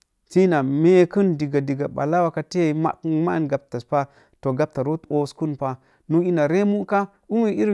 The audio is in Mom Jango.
sə ina meetan diga diga wakatiya, ma'an gaptaz pa togaptaroot ooskən pa ina ree muka iriin